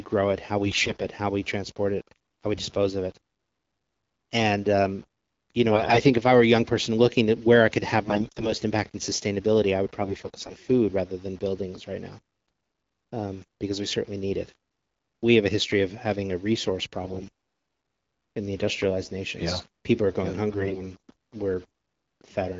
grow it, how we ship it, how we transport it, how we dispose of it. And um, you know, I think if I were a young person looking at where I could have my the most impact in sustainability, I would probably focus on food rather than buildings right now um, because we certainly need it. We have a history of having a resource problem in the industrialized nations. Yeah. People are going yeah. hungry when we're fatter and